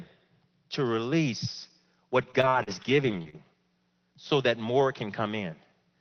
to release what God is giving you so that more can come in.